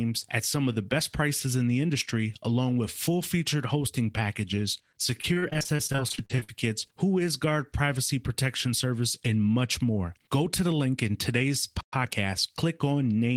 names at some of the best prices in the industry, along with full featured hosting packages, secure SSL certificates, WhoisGuard privacy protection service, and much more. Go to the link in today's podcast, click on